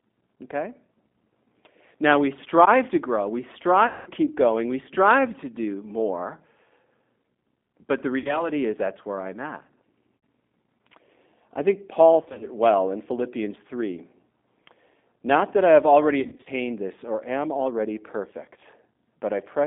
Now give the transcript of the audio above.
Okay? Now we strive to grow, we strive keep going, we strive to do more, but the reality is that's where I'm at. I think Paul said it well in Philippians 3. Not that I have already obtained this or am already perfect, but I press